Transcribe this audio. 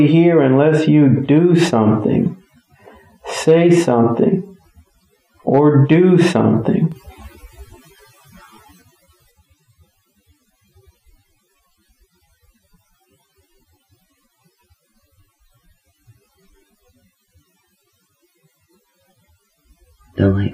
here unless you do something, say something, or do something. The light